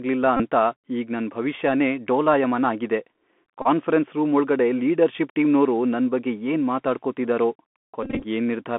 ಅಂತ ಈಗ್ ನನ್ ಭವಿಷ್ಯನೇ ಡೋಲಾಯಮಾನ ಆಗಿದೆ. ಕಾನ್ಫರೆನ್ಸ್ ರೂಮ್ ಒಳ್ಗಡೆ ಲೀಡರ್ಷಿಪ್ ಟೀಮ್ನೋರು ನನ್ ಬಗ್ಗೆ ಏನ್ ಮಾತಾಡ್ಕೊತಿದಾರೋ, ಕೊನೆಗ್ ಏನ್ ನಿರ್ಧಾರ